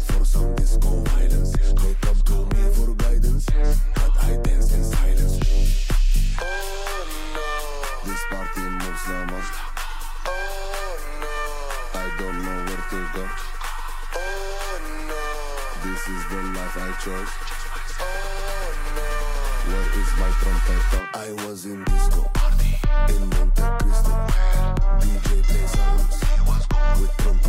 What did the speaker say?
for some disco violence. They come to me for guidance, but I dance in silence. Oh no, this party moves no more. Oh no, I don't know where to go. Oh no, this is the life I chose. Oh no, where is my trumpet? I was in disco party in Monte Cristo.